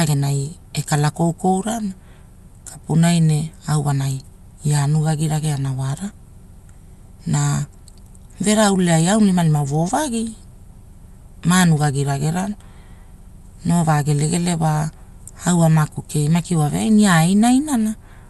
genai ekala koukourana, kapunai ne au wanai ia anugagi rageana wara. Na verauleai aulimalima voo vagi, maanugagi ragene, noo vagele gele wa, au amaku kei, maki ia ae inaina na,